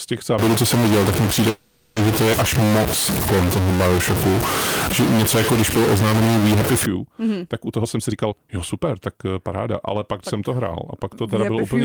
z těch záběrů, co jsem viděl, tak mi přijde, že to je až moc klon toho Bioshocku. Že něco jako když byl oznámený We Happy Few, mm-hmm. tak u toho jsem si říkal, jo super, tak eh, paráda, ale pak tak jsem to hrál a pak to teda bylo úplně